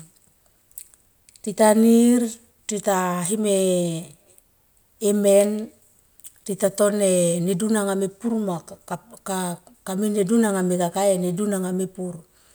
tita nir tita him e men tita to nedun anga tonga de nolo tapu me pur.